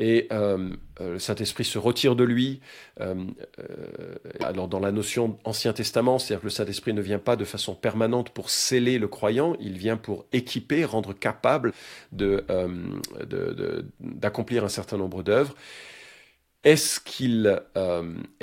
et euh, le Saint-Esprit se retire de lui. alors dans la notion Ancien Testament, c'est-à-dire que le Saint-Esprit ne vient pas de façon permanente pour sceller le croyant, il vient pour équiper, rendre capable d'accomplir un certain nombre d'œuvres. Est-ce qu'il